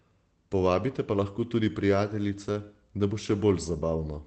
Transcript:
Povabite pa lahko tudi prijateljice, da bo še bolj zabavno.